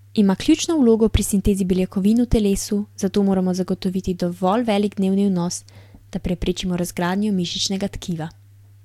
Ima ključno vlogo pri sintezi beljakovin v telesu, zato moramo zagotoviti dovolj velik dnevni vnos, da preprečimo razgradnjo mišičnega tkiva.